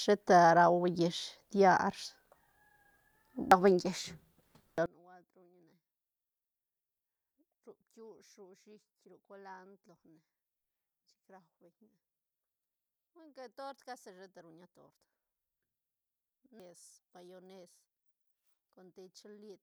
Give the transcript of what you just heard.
sheta ragua yiësh diar yiësh nubuelt ruñane ru bkiush, ru shiit, ru colandr lone chic rau beñne huen ca tort casi sheta ruña tort ques, mayones conte lliñ chilid